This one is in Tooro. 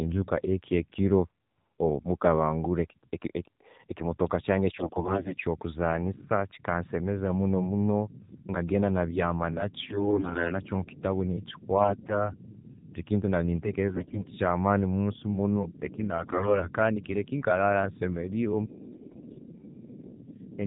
nenjuka ekyo ekiro, niiko bangurire ekimotoka kyange ekyokubanza ekyo'kuzanisa chikansemeza muno muno. Nkagenda nabyama nakyo, mukitabu nenchikwata, ekintu nari nentekereza ekintu kyamaani munsi muno ekya nakarora kandi kiro ekyo nkarara nsemereirwe. Then